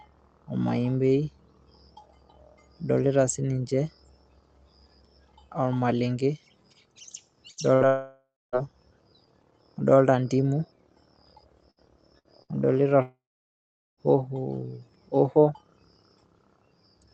omaembei, adolita siniche ormalenge adolita adolita ndimu, adolita ofo.